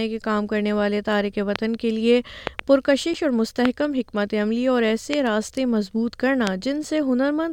ہے کہ کام کرنے والے تارک وطن کے لیے پرکشش اور مستحکم حکمت عملی اور ایسے راستے مضبوط کرنا جن سے ہنرمند